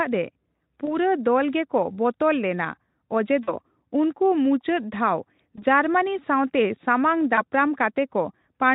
ᱨᱮ, ᱯᱩᱨᱟᱹ ᱫᱚᱞᱜᱮ ᱠᱚ ᱵᱚᱛᱚᱨ ᱞᱮᱱᱟ ᱚᱡᱮ ᱫᱚ ᱩᱱᱠᱩ ᱢᱩᱪᱟᱹᱫ ᱫᱷᱟᱣ ᱡᱟᱨᱢᱟᱱᱤ ᱥᱟᱸᱣᱛᱮ ᱥᱟᱢᱟᱝ ᱫᱟᱯᱨᱟᱢ ᱠᱟᱛᱮ ᱠᱚ ᱯᱟᱸᱰᱩ